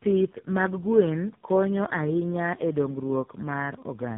Pith mag gwen konyo ahinya e dongruok mar oganda.